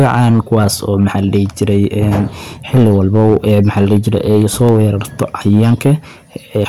kudhifacayan kuwas oo maxa ladihi jirey xili walbo maxa ladihi jirey so werarto cayayanka